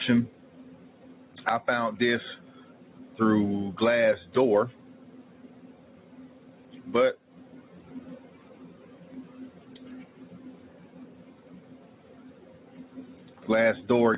option. I found this through Glassdoor, but Glassdoor